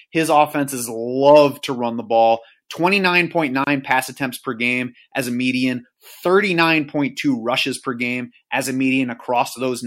His offenses love to run the ball. 29.9 pass attempts per game as a median, 39.2 rushes per game as a median across those